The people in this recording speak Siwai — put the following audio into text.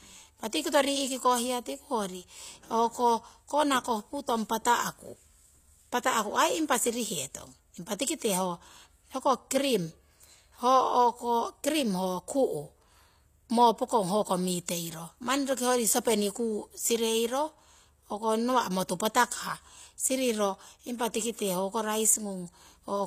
impa tiki koto rii'ki ho hiya tiku kona kohputong ai impa sirihetong, impa tikite ho o'ko ho ku' moo pokong hoko miteiro manni roki hoyori sosopeni kuu siriro. nawa' motu patakah siriro impa tikite hokoh raisi ngung